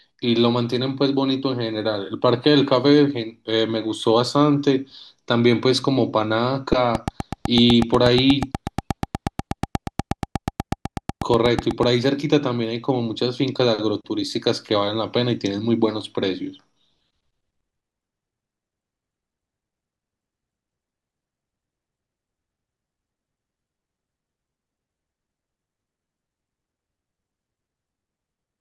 y lo mantienen pues bonito en general. El Parque del Café gen- eh, me gustó bastante, también pues como Panaca y por ahí, correcto, y por ahí cerquita también hay como muchas fincas agroturísticas que valen la pena y tienen muy buenos precios.